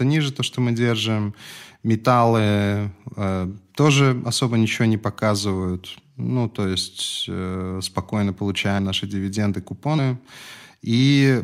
ниже, то, что мы держим. Металлы э, тоже особо ничего не показывают. Ну, то есть э, спокойно получаем наши дивиденды, купоны и